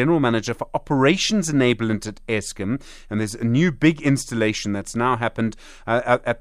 general manager for operations enablement at Eskom, and there's a new big installation that's now happened uh, at